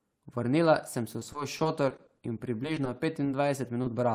Vrnila sem se v svoj šotor in približno petindvajset minut brala.